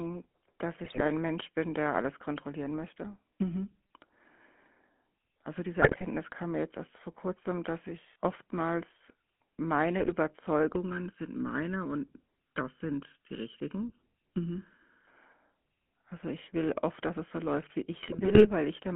dass ich ein Mensch bin, der alles kontrollieren möchte. Mhm. Also diese Erkenntnis kam mir jetzt erst vor kurzem, dass ich oftmals meine Überzeugungen sind meine und das sind die richtigen. Mhm. Also ich will oft, dass es so läuft, wie ich will, weil ich der